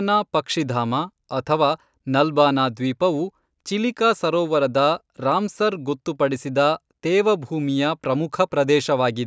ಪಕ್ಷಿಧಾಮ ಅಥವಾ ನಲ್ಬಾನಾ ದ್ವೀಪವು ಚಿಲಿಕಾ ಸರೋವರದ ರಾಮ್ಸರ್ ಗೊತ್ತುಪಡಿಸಿದ ತೇವಭೂಮಿಯ ಪ್ರಮುಖ ಪ್ರದೇಶವಾಗಿದೆ.